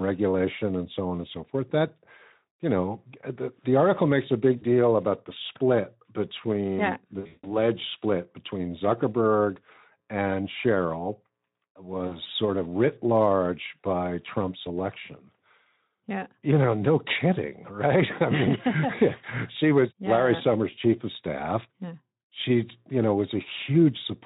regulation and so on and so forth. That, you know, the, the article makes a big deal about the split between yeah. the alleged split between Zuckerberg and Sheryl was sort of writ large by Trump's election. Yeah. You know, no kidding, right? I mean, she was yeah. Larry Summers' chief of staff. Yeah she, you know, was a huge